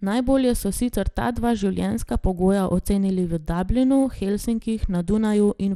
Najbolje so sicer ta dva življenjska pogoja ocenili v Dublinu, Helsinkih, na Dunaju in